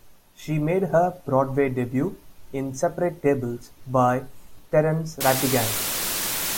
She made her Broadway debut in "Separate Tables" by Terence Rattigan.